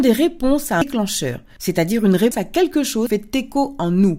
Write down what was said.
des réponses à un déclencheur, c'est-à-dire une réponse à quelque chose fait écho en nous,